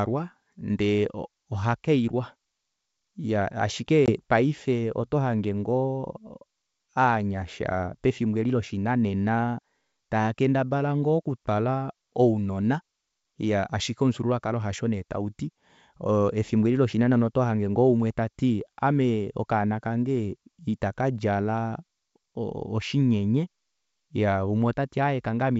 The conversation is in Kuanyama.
ndee ohakailwa iya ashike paife oto hange ngoo ovanyasha pefimbo eli loshinanena taakendabala ngoo okutwala ounona iyaa ashike omufyuululwakalo hasho nee tauti efimbo eli loshinanena otohange ngoo umwe tati ame okaana kange itakadjala oshinyenye umwe otati ame kange